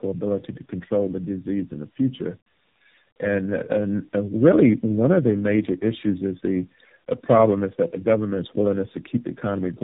ability to control the disease in the future. And, and, and really, one of the major issues is the, the problem is that the government's willingness to keep the economy